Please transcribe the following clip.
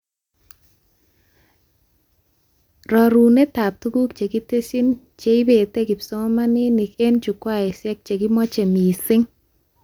Rarunetab tuguk chekitesyi cheibetee kipsomanink eng chukwaishek chekimache mising